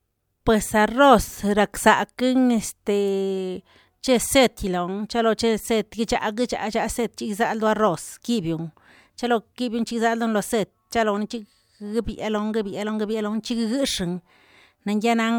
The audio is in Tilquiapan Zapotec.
Pues arroz rakzaꞌkin este chesedkilon chalonchensed kichaꞌa kicha sheꞌ sed chizandoꞌo arroz kibion, chalo kibion chizalon lo sed chalon chigbielon gbieloꞌn gbieloꞌn chigꞌguix̱eꞌng lanyalangaꞌc̱hiꞌ